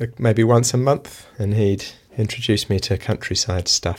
uh, maybe once a month and he'd introduce me to countryside stuff.